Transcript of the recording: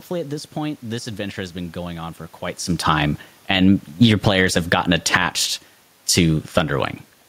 hopefully, at this point, this adventure has been going on for quite some time, and your players have gotten attached to Thunderwing